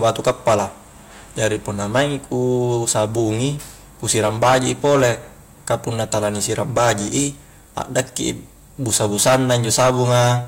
batu kappala jari punna maingi ku sabungi ku sirang baji i pole ka punna tala ni sirang bajik i a'dakki i busa-busanna injo sabunga